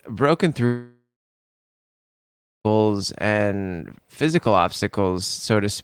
broken through obstacles and physical obstacles, so to